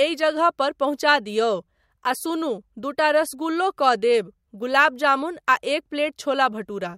एहि जगह पर पहुँचा दिऔ आ सुनू दूटा रसगुल्लो कऽ देब, गुलाब जामुन आ एक प्लेट छोला भठूरा।